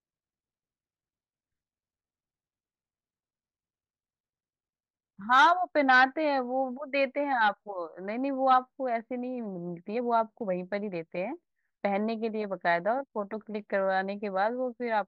हाँ वो पहनाते हैं वो वो देते हैं आपको नहीं नहीं वो आपको ऐसे नहीं मिलती है वो आपको वहीं पर ही देते हैं पहनने के लिए बकायदा और फोटो क्लिक करवाने के बाद वो फिर आपको